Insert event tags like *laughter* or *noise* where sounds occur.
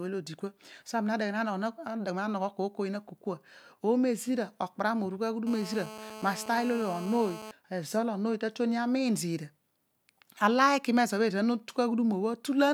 bho ooy olo odi kua *hesitation* ami na adeghe na anogho kooy kooy olo edilava. okparam orugh aghudum ezirq.